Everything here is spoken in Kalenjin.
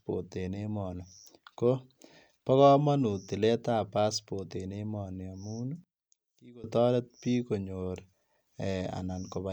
[passport] ko bo kamanut tiler ab [passport] en emanii kikotareet biik konyoor eeh anan kobaa